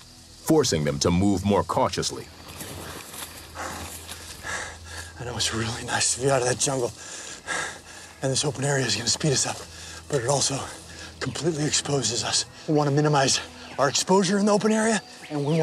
forcing them to move more cautiously. I know it's really nice to be out of that jungle, and this open area is going to speed us up, but it also completely exposes us. We want to minimize our exposure in the open area, and we